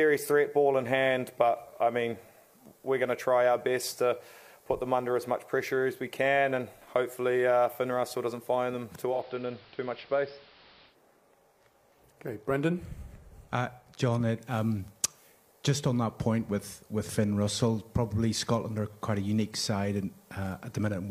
serious threat, ball in hand. But I mean, we're going to try our best to put them under as much pressure as we can, and hopefully uh, Finra doesn't find them too often in too much space. Okay, Brendan. Uh, John, it, um, just on that point with, with Finn Russell, probably Scotland are quite a unique side in, uh, at the minute in